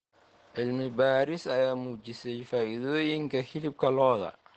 Cilmi baaris ayaa muujisay faa'iidooyinka hilibka lo'da.